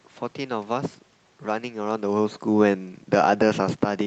fourteen of us running around the whole school when the others are studying